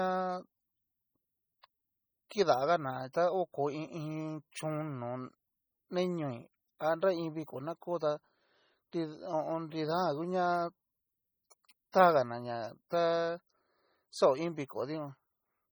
kidagana ta oko i iin chon no ni ñio a nra iin viko na kó tá nri ho o on. nridajan u'ña taganañá ta xao iin viko dikuan.